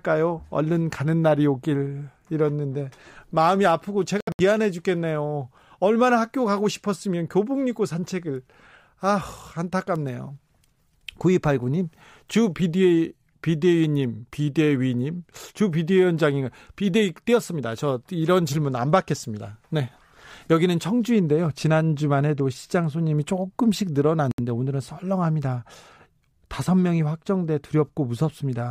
얼른 가는 날이 오길 이랬는데 마음이 아프고 제가 미안해 죽겠네요. 얼마나 학교 가고 싶었으면 교복 입고 산책을 아 안타깝네요. 9289님 주 비디에 비대위님, 비대위님, 주 비대위원장인 비대위 띄었습니다. 저 이런 질문 안 받겠습니다. 네, 여기는 청주인데요. 지난주만 해도 시장 손님이 조금씩 늘어났는데 오늘은 썰렁합니다. 다섯 명이 확정돼 두렵고 무섭습니다.